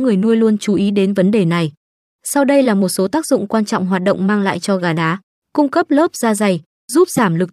người nuôi luôn chú ý đến vấn đề này. Sau đây là một số tác dụng quan trọng hoạt động mang lại cho gà đá, cung cấp lớp da dày, giúp giảm lực